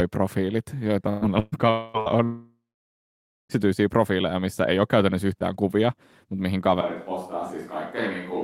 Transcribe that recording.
röiröi-profiilit, joita monella kaverilla on. yksityisiä profiileja, missä ei ole käytännössä yhtään kuvia, mutta mihin kaverit postaa siis kaikkea, niin kuin,